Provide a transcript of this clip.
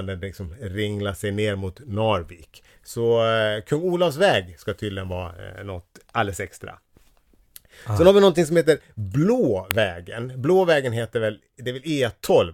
den liksom ringlar sig ner mot Narvik. Så eh, Kung Olavs väg ska tydligen vara eh, något alldeles extra. Aha. Sen har vi någonting som heter Blå vägen. Blå vägen heter väl, det är väl E12